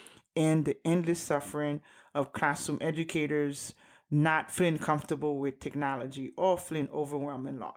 end the endless suffering of classroom educators not feeling comfortable with technology or feeling overwhelmed and